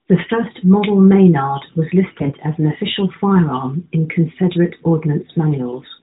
The First Model Maynard was listed as an official firearm in Confederate ordnance manuals.